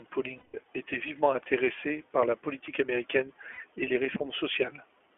Pauling était vivement intéressée par la politique américaine et les réformes sociales.